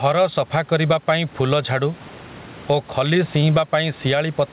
ଘର ସଫା କରିବା ପାଇଁ ଫୁଲଝାଡ଼ୁ, ଓ ଖଲି ସିଇଁବା ପାଇଁ ଶିଆଳି